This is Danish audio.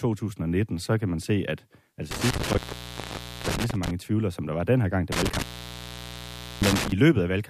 2019, så kan man se, at altså mange tvivlere, som der var den her gang, da løbet af valgkampen,